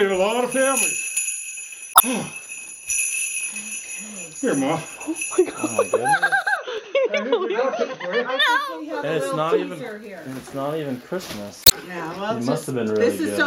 a lot of families. Okay, Here, Ma. Oh my God. Oh my goodness. no. And it's not even. Here. And it's not even Christmas. Yeah, well, it must have been really This is good. so